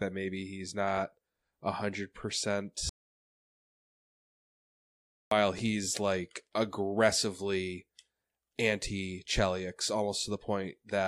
that maybe he's not 100% Meanwhile, he's like aggressively anti Cheliax, almost to the point that